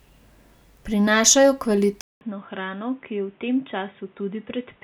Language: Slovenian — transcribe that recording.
Prinašajo kvalitetno hrano, ki je v tem času tudi